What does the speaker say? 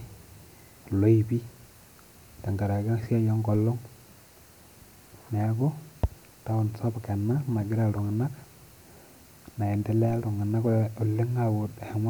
iloipi tenkarake esiai enkolong neeku taon sapuk ena nagira iltung'anak naendeleya iltung'anak oleng aaku eshomo